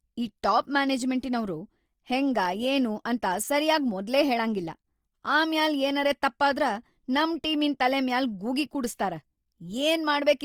ಈ ಟಾಪ್‌ ಮ್ಯಾನೆಜ್ಮೆಂಟಿನವ್ರು ಹೆಂಗ ಏನು ಅಂತ ಸರೀ ಆಗಿ ಮೊದ್ಲ ಹೇಳಂಗಿಲ್ಲಾ ಆಮ್ಯಾಲ್ ಏನರೆ ತಪ್ಪಾದ್ರ ನಮ್‌ ಟೀಮಿನ್‌ ತಲಿ ಮ್ಯಾಲ್ ಗೂಗಿ ಕೂಡಸ್ತಾರ‌, ಏನ್‌ ಮಾಡ್ಬೇಕ್‌